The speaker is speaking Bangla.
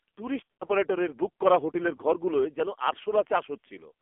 ট্যুরিস্ট অপারেটারের বুক করা হোটেলের ঘরগুলোয় যেন আরশোলা চাষ হচ্ছিল!